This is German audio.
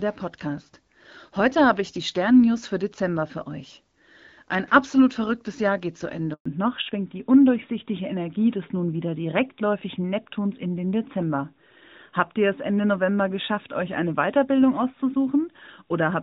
der Podcast. Heute habe ich die Sternennews für Dezember für euch. Ein absolut verrücktes Jahr geht zu Ende und noch schwingt die undurchsichtige Energie des nun wieder direktläufigen Neptuns in den Dezember. Habt ihr es Ende November geschafft, euch eine Weiterbildung auszusuchen? Oder habt